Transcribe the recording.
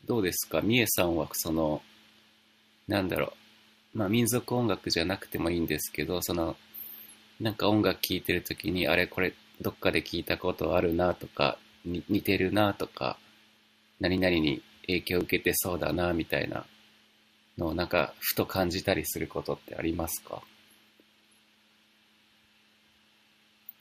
どうですかみえさんはそのなんだろうまあ民族音楽じゃなくてもいいんですけどそのなんか音楽聴いてる時にあれこれどっかで聞いたことあるなとかに似てるなとか何々に影響を受けてそうだなみたいなのをなんかふと感じたりすることってありますか